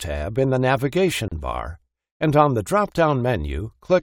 tab in the navigation bar, and on the drop down menu, click